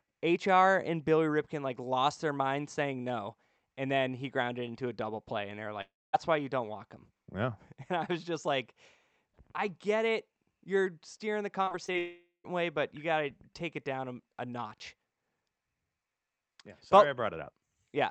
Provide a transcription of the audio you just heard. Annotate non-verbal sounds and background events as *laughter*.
HR and Billy Ripken like lost their mind saying no, and then he grounded into a double play, and they're like, "That's why you don't walk him." Yeah. *laughs* And I was just like, I get it you're steering the conversation way, but you got to take it down a, a, notch. Yeah, sorry but, I brought it up. Yeah.